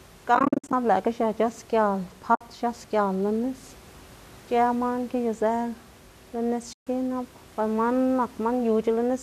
gans nap lëꞌkga xia c̲h̲asgial, pat c̲h̲asgial lo nis, ic̲h̲ë man ki yuzë lo nis xki nap lëꞌ man nak man yuc̲h̲a lo nis